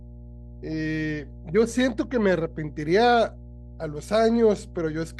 Eh, yo siento que me arrepentiría a los años, pero yo es